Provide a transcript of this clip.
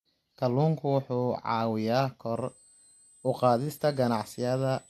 Kalluunku wuxuu caawiyaa kor u qaadista ganacsiyada